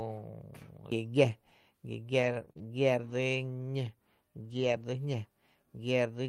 dsi ñó, giⱥⱥ re dsi jñá, giⱥⱥ re